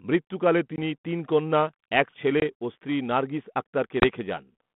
মৃত্যু কালে তিনি তিন কন্যা, এক ছেলে ও স্ত্রী নার্গিস আক্তারকে রেখে যান